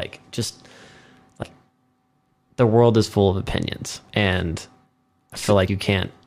Like just like the world is full of opinions, and I feel like you can't.